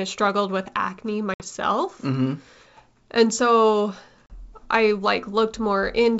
of struggled with acne myself. Mm-hmm. And so I like looked more